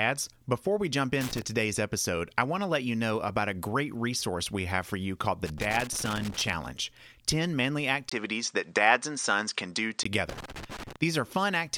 dads. Before we jump into today's episode, I want to let you know about a great resource we have for you called the Dad Son Challenge 10 manly activities that dads and sons can do together. These are fun